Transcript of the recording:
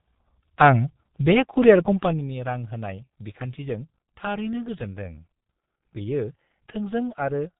आं बे कुरियार कम्पानिनि रां-होनाय बिखान्थिजों थारैनो गोजोनदों। बेयो थोंजों आरो